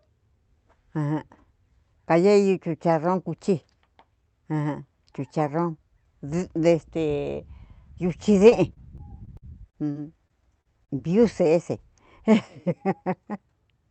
kayeiyu chicharron kugtyi ajan chicharron este yutyi de'en viuse ese.